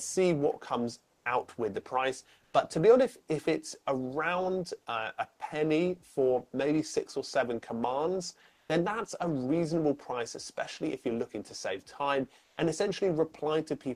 see what comes out with the price. But to be honest, if it's around uh, a penny for maybe six or seven commands, then that's a reasonable price, especially if you're looking to save time and essentially reply to